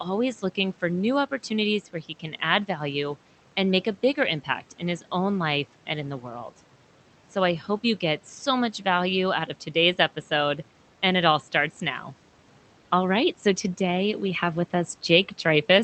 always looking for new opportunities where he can add value and make a bigger impact in his own life and in the world. So I hope you get so much value out of today's episode, and it all starts now. All right. So today we have with us Jake Dreyfus.